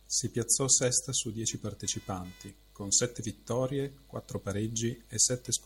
Si piazzò sesta su dieci partecipanti con sette vittorie, quattro pareggi e sette